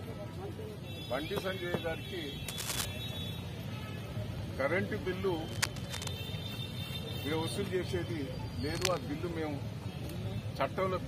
బండి సంజయ్ గారికి current bill మేము వసూలు చేసేది లేదు ఆ బిల్లు మేము చట్టంలో